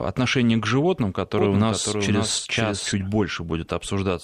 отношения к животным, которая у нас через час чуть больше будет обсуждаться